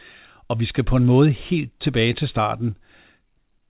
Og vi skal på en måde helt tilbage til starten,